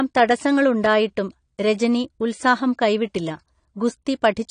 തടസ്സങ്ങളുണ്ടായിട്ടും രജനി ഉത്സാഹം കൈവിട്ടില്ല, ഗുസ്തി പഠിച്ചു